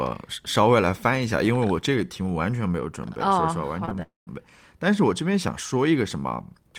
稍微来翻一下，因为我这个题目完全没有准备，说实话完全没备。但是我这边想说一个什么，就